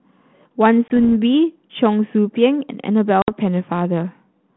Wan Soon Bee Cheong Soo Pieng and Annabel Pennefather